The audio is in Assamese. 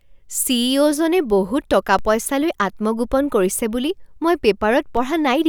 চি ই অ' জনে বহুত টকা পইচালৈ আত্মগোপন কৰিছে বুলি মই পেপাৰত পঢ়া নাই